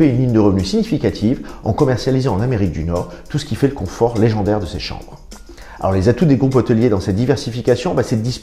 une ligne de revenus significative en commercialisant en Amérique du Nord tout ce qui fait le confort légendaire de ses chambres. Alors les atouts des groupes hôteliers dans cette diversification, bah, c'est de